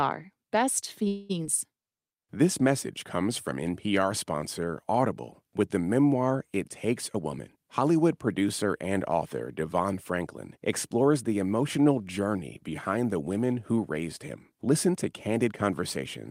R. Best Fiends. This message comes from NPR sponsor Audible with the memoir It Takes a Woman. Hollywood producer and author Devon Franklin explores the emotional journey behind the women who raised him. Listen to candid conversations